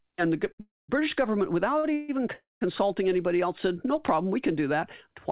and the British government, without even consulting anybody else, said, no problem, we can do that. Why